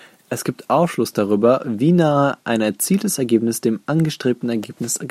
Es gibt Aufschluss darüber, wie nahe ein erzieltes Ergebnis dem angestrebten Ergebnis